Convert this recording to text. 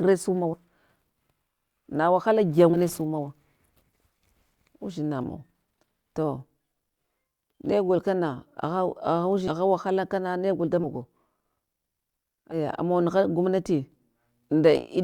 ngre sumawa na wahala gyanwane sumawa, udzinamau. To negol kana aghas agha udzin agha wahala kana negol damogo, aya ama nugha gwamnati nda